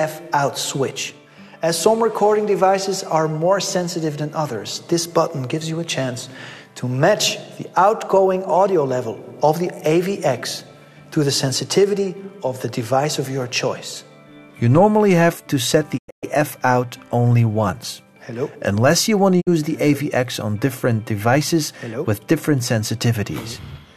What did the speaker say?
out switch, as some recording devices are more sensitive than others, this button gives you a chance to match the outgoing audio level of the AVX to the sensitivity of the device of your choice. You normally have to set the AF out only once. Hello? Unless you want to use the AVX on different devices Hello? with different sensitivities.